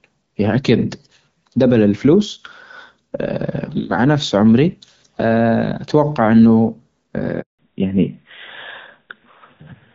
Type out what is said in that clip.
النجدي سنويًا يعتمد على عدة عوامل مثل الاهتمامات الشخصية، التفرغ، والتشجيع الثقافي بعظ الدراسات تشير إلى أن الفرد العربي يقرأ أقل من كتاب سنويًا في المتوسط أما بالنسبة لعدد الكتب التي يمكن أن يقرأها شخص خلال حياته، فهذا يتوقف على عاداته في القراءة. إذا افترظنا